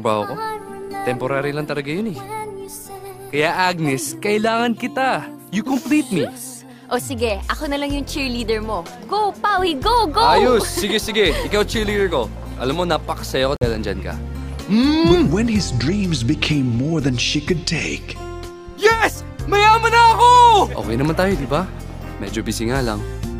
trabaho ko. Temporary lang talaga yun eh. Kaya Agnes, kailangan kita. You complete me. O sige, ako na lang yung cheerleader mo. Go, Pauhi! Go, go! Ayos! Sige, sige. Ikaw cheerleader ko. Alam mo, napakasaya ko dahil andyan ka. Mm! When his dreams became more than she could take. Yes! Mayaman na ako! Okay naman tayo, di ba? Medyo busy nga lang.